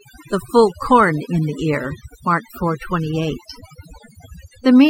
the full corn in the ear. Mark 4:28. The